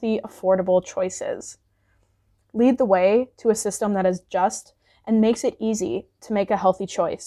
affordable choices. Lead the way to a system that is just and makes it easy to make a healthy choice